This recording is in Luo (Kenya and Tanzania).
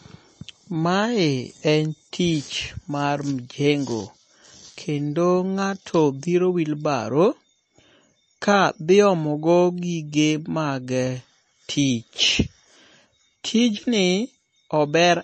Mae en tich mar mjengo', kendo nga'to thiro wheelbarrow ka thiomogo gige mage tich, tijni ober